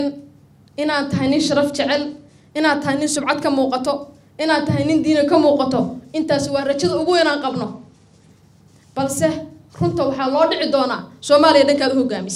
inaad tahay nin sharaf jecel inaad tahay nin subcad ka muuqato inaad tahay nin diina ka muuqato intaas waa rajada ugu inaan qabno balse runta waxaa loo dhici doonaa soomaaliya dhankaad u hogaamisid